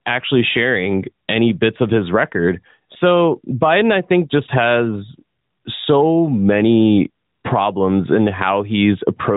actually sharing any bits of his record. So Biden, I think, just has so many problems in how he's